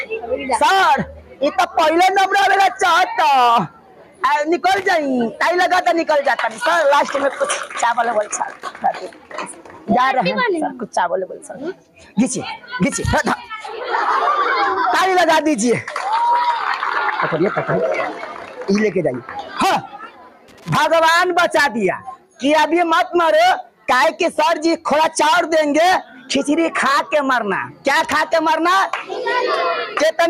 sir ये तो पहले नंबर मेरा चाहता निकल जाई ताई लगा तो निकल जाता सर लास्ट में कुछ चावल वावल खाते जा रहे हैं कुछ बोले सर घीचिए घीचिए ताली लगा दीजिए पकड़िए लेके जाइए हाँ, भगवान बचा दिया कि अभी मत मरो काहे के सर जी खोला चावल देंगे खिचड़ी खा के मरना क्या खा के मरना कितना